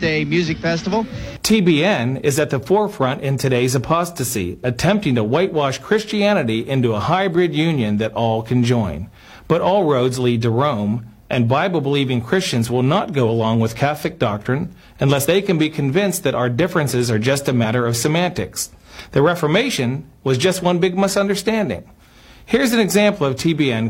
Day Music Festival. TBN is at the forefront in today's apostasy, attempting to whitewash Christianity into a hybrid union that all can join. But all roads lead to Rome, and Bible-believing Christians will not go along with Catholic doctrine unless they can be convinced that our differences are just a matter of semantics. The Reformation was just one big misunderstanding. Here's an example of TBN